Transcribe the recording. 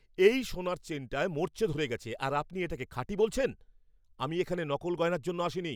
এই সোনার চেইনটায় মরচে ধরে গেছে আর আপনি এটাকে খাঁটি বলছেন? আমি এখানে নকল গয়নার জন্য আসিনি!